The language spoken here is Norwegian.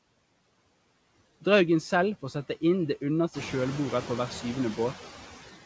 Draugen selv får sette inn det underste kjølbordet på hver syvende båt.